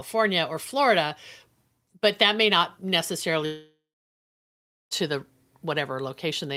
California or Florida, but that may not necessarily to the whatever location they